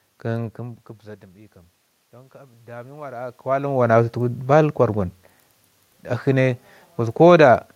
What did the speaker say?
kən kə bəza dəm i pata. Damin wara kwa lawan wana atu tuku baal kwargun akshi ne gusku ko da